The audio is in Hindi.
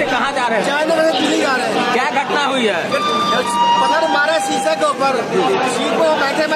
से कहाँ जा रहे हैं जयनगर से दिल्ली जा रहे हैं क्या घटना हुई है पत्थर मारा शीशा के ऊपर सीट को बैठे